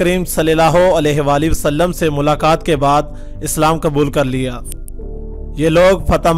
کریم صلی اللہ علیہ وآلہ وسلم سے ملاقات کے بعد اسلام قبول کر لیا یہ لوگ فتح